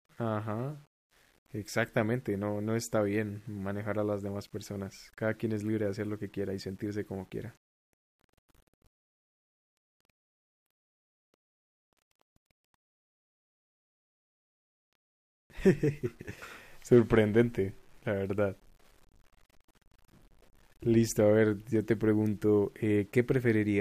Ajá. Exactamente, no, no está bien manejar a las demás personas. Cada quien es libre de hacer lo que quiera y sentirse como quiera. Sorprendente, la verdad. Listo, a ver, yo te pregunto, eh, ¿qué preferirías?